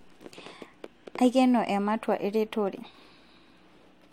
aikeno ematua eretore